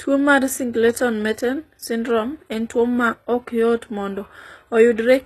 tuo mar Singleton Merten syndrome en tuo ma ok yot mondo oyudre e